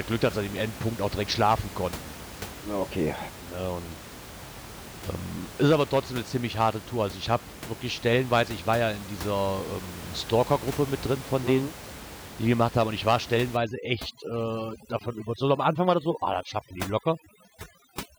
das Glück, dass sie im Endpunkt auch direkt schlafen konnten. Okay. Ja, ne, und ähm, ist aber trotzdem eine ziemlich harte Tour. Also ich habe wirklich stellenweise, ich war ja in dieser ähm, Stalker-Gruppe mit drin von denen, mhm. die gemacht haben. Und ich war stellenweise echt äh, davon überzeugt. Am Anfang war das so, ah, das schaffen die locker.